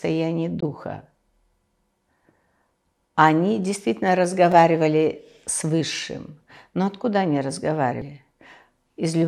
состоянии духа. Они действительно разговаривали с Высшим. Но откуда они разговаривали? Из